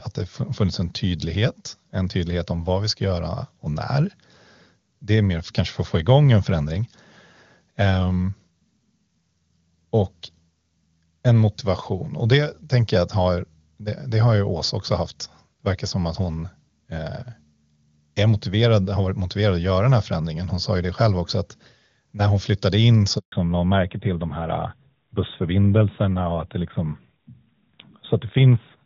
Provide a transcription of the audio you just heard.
att det funnits en tydlighet, en tydlighet om vad vi ska göra och när. Det är mer kanske för att få igång en förändring. Um, och en motivation. Och det tänker jag att har, det, det har ju Åsa också haft. Det verkar som att hon eh, är motiverad, har varit motiverad att göra den här förändringen. Hon sa ju det själv också att när hon flyttade in så liksom la hon märke till de här eh, bussförbindelserna och att det liksom så att det finns